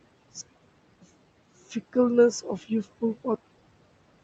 such fickleness of youthful polytechnic trends